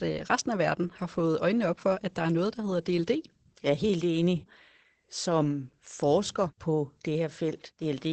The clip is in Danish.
øh, resten af verden har fået øjnene op for, at der er noget, der hedder DLD. Jeg er helt enig. Som forsker på det her felt, DLD,